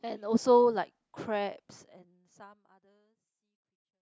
and also like crabs and some other sea creatures